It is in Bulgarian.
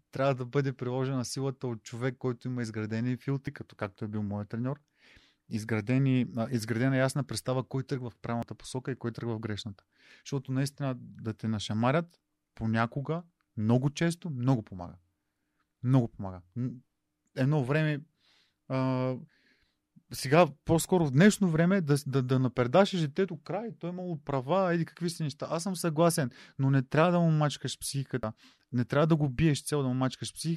трябва да бъде приложена силата от човек, който има изградени филтри, като както е бил моят треньор. Изградени, изградена ясна представа кой тръгва в правилната посока и кой тръгва в грешната. Защото наистина да те нашамарят понякога, много често, много помага. Много помага. Едно време а, сега, по-скоро в днешно време, е да, да, да напредаше детето край, той е имало права, еди какви са неща. Аз съм съгласен, но не трябва да му мачкаш психиката. Не трябва да го биеш цел да му мачкаш